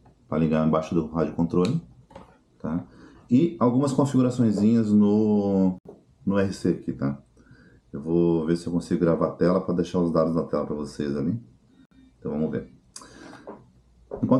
para ligar embaixo do rádio controle, tá? E algumas configuraçõeszinhas no, no RC aqui, tá? Eu vou ver se eu consigo gravar a tela para deixar os dados na tela para vocês ali. Então vamos ver. Enquanto